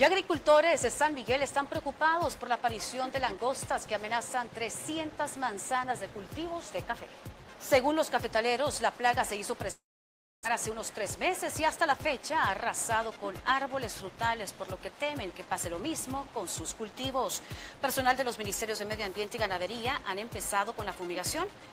agricultores de San Miguel están preocupados por la aparición de langostas que amenazan 300 manzanas de cultivos de café. Según los cafetaleros, la plaga se hizo presente hace unos tres meses y hasta la fecha ha arrasado con árboles frutales, por lo que temen que pase lo mismo con sus cultivos. Personal de los Ministerios de Medio Ambiente y Ganadería han empezado con la fumigación,